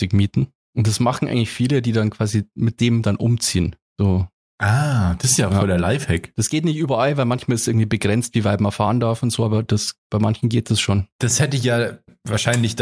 mieten. Und das machen eigentlich viele, die dann quasi mit dem dann umziehen. So. Ah, das ist ja, ja. voll der Lifehack. Das geht nicht überall, weil manchmal ist irgendwie begrenzt, wie weit man fahren darf und so, aber das, bei manchen geht das schon. Das hätte ich ja wahrscheinlich